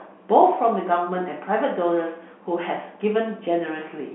both from the Government and private donors who has given generously